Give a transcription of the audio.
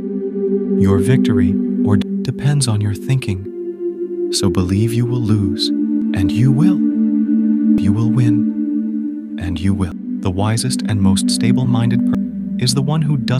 Your victory or depends on your thinking, so believe you will lose, and you will. you will win, and you will. The wisest and most stable-minded is the one who doesn't